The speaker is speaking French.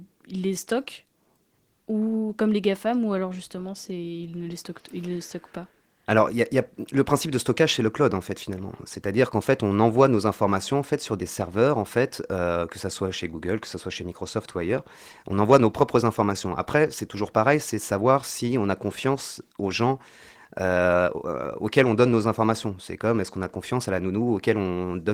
ils les stockent ou comme les GAFAM, ou alors justement, c'est, ils ne les stockent, ils les stockent pas alors, y y a, le principe de stockage, c'est le cloud, en fait, finalement. C'est-à-dire qu'en fait, on envoie nos informations, en fait, sur des serveurs, en fait, euh, que ce soit chez Google, que ce soit chez Microsoft ou ailleurs. On envoie nos propres informations. Après, c'est toujours pareil, c'est savoir si on a confiance aux gens euh, auxquels on donne nos informations. C'est comme est-ce qu'on a confiance à la nounou auquel on donne